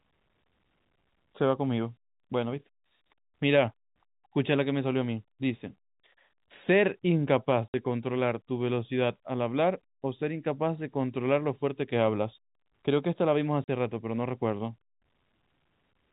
Se va conmigo. Bueno, ¿viste? Mira, escucha la que me salió a mí. Dice. Ser incapaz de controlar tu velocidad al hablar o ser incapaz de controlar lo fuerte que hablas. Creo que esta la vimos hace rato, pero no recuerdo.